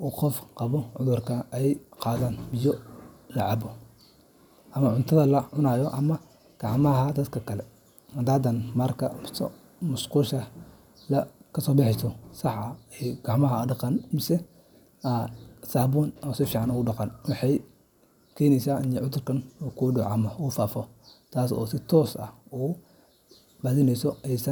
qof qaba cudurku ay gaarto biyaha la cabo, cuntada la cunayo, ama gacmaha dadka kale. Haddaba, marka musqulaha la dhiso si sax ah oo ay helaan nidaam hufan oo nadiifin iyo tuurista saxarada, waxay xannibaan wadada ay cudurradu ku faafo, taas oo si toos ah u badbaadinaysa nolosha